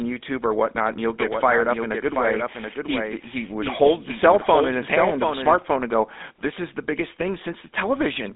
YouTube or whatnot, and you'll get fired up in a good way. He he would hold the cell phone in his hand, or the smartphone, and go, "This is the biggest thing since the television,"